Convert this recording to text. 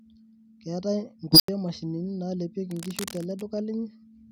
keetae nkulie mashinini nalepieki nkishu tele duka linyi